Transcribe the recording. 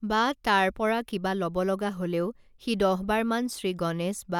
বা তাৰ পৰা কিবা লব লগা হলেও সি দহবাৰ মান শ্ৰীগণেশ বা